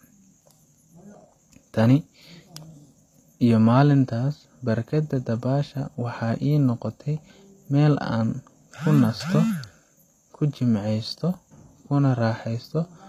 Tan iyo maalintaas, barkadda dabaasha waxay ii noqotay meel aan ku nasto, ku jimicsado, kuna raaxaysto